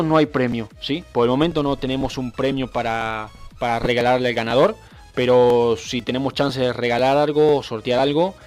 no hay premio, ¿sí? Por el momento no tenemos un premio para, para regalarle al ganador pero si tenemos chance de regalar algo, O sortear algo,